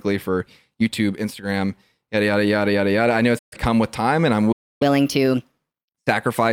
for YouTube, Instagram, yada, yada, yada, yada, yada. I know it's to come with time and I'm willing to sacrifice